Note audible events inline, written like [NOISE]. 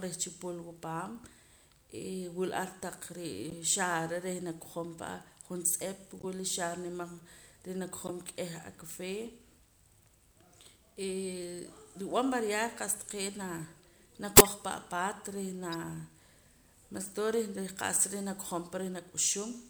reh chipulwa paam eh wula ar taq re'ee xaara reh nakojom pa jontz'ep wula xaara nimaq reh nakojom k'eh acafé [HESITATION] nrib'an variar qa'sa taqee' naa nakoj pan apaat reh naa mas ke todo reh reh qa'sa nakojom pa reh nak'uxum